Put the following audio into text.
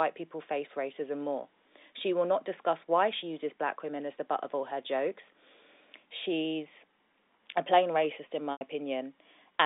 white people face racism more. She will not discuss why she uses black women as the butt of all her jokes. She's a plain racist, in my opinion,